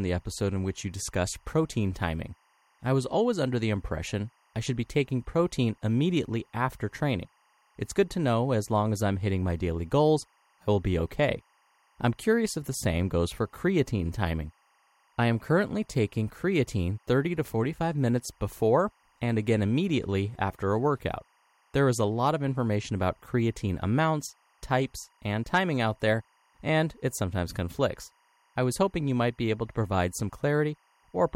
the episode in which you discussed protein timing. I was always under the impression I should be taking protein immediately after training. It's good to know as long as I'm hitting my daily goals, I will be okay. I'm curious if the same goes for creatine timing. I am currently taking creatine 30 to 45 minutes before and again immediately after a workout. There is a lot of information about creatine amounts, types, and timing out there, and it sometimes conflicts. I was hoping you might be able to provide some clarity or